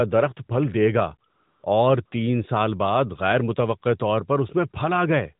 درخت پھل دے گا، اور تین سال بعد غیر متوقع طور پر اس میں پھل آ گئے۔